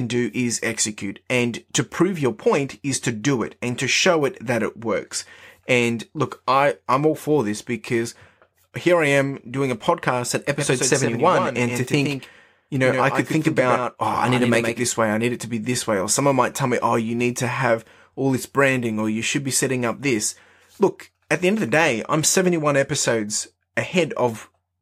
do is execute. And to prove your point is to do it and to show it that it works. And look, I, I'm all for this because here I am doing a podcast at episode 71, and to think you know, I could think about, oh, I need to make it this way. I need it to be this way. Or someone might tell me, oh, you need to have all this branding or you should be setting up this. Look, at the end of the day, I'm 71 episodes ahead of